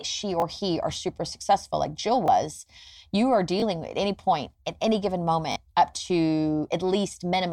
she or he are super successful, like Jill was, you are dealing at any point, at any given moment, up to at least minimum